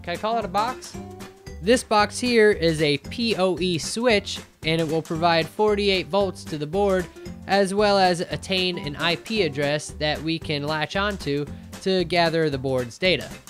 can I call it a box? This box here is a PoE switch and it will provide 48 volts to the board as well as attain an IP address that we can latch onto to gather the board's data.